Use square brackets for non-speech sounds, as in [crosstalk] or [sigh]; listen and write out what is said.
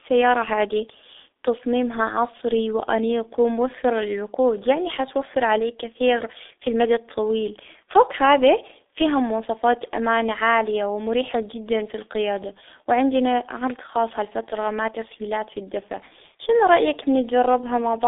السيارة هذي هي أحسن سيارة عندنا وف-في السوج، [hesitation] إقتصادية في البنزين ومريحة عندها علبة مميزات امان حديثة، [hesitation] حتى سعرها كويس [hesitation] ومش حتلقى خير منها، [hesitation] دير معانا